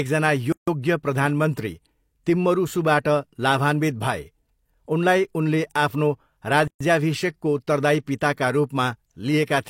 एकजना योग्य प्रधानमन्त्री तिम्मरुसूबाट लाभान्वित भए। उनलाई उनले आफ्नो राज्याभिषेकको उत्तरदायी पिताका रूपमा लिएका